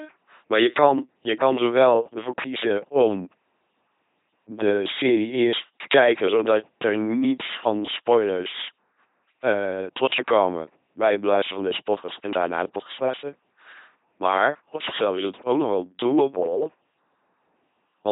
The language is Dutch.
maar je kan, je kan zowel ervoor kiezen om de serie eerst te kijken, zodat er niets van spoilers eh, tot je komen bij het beluisteren van deze podcast en daarna de podcast luisteren. Maar op zichzelf is het ook nog wel doable. Want